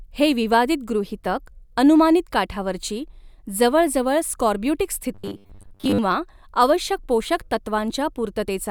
हे विवादित गृहीतक, अनुमानित काठावरची, जवळजवळ स्कॉर्ब्युटिक स्थिती किंवा आवश्यक पोषक तत्वांच्या पूर्ततेचा